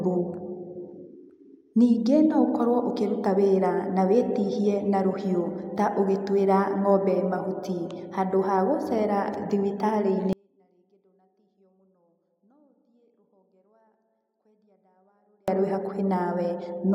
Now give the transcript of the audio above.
rũu. Ningĩ no ũkorwo ũkĩruta wĩra na wĩtihie na rũhiũ ta ũgituĩra ng'ombe mahuti, handũ hagũcera thibitarĩ-inĩ rwĩ hakuhĩ nawe na